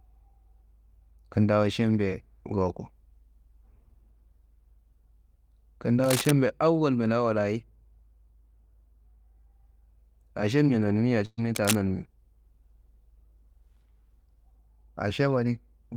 kintawu ašembe goko. Kintawu ašembe awol ben awolla ayi? Ašemni nonimi ašem ni ta nonimi, ašemma adi